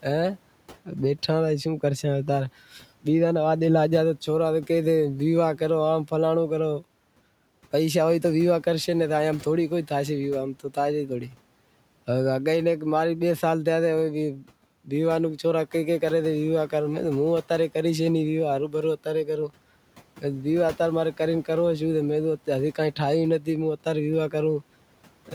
بیٹھا رہیا تو شوں کرشاں، بیزاں ری وادہیاں تے لاگا تو کاہشیں ویواہ کرو شوں کرو پیشا ہوشیں تو ویواہ کرشے باقی ایئں تھوڑی تھیشے ویواہ، چھورا کہی رہیا کہ ویواہ کر موں کہیو ہوں تان کریش ئی ناں چاں رے کروں، جیتیں ٹھاہی نتھی اتاں رے ویواہ نیں کروں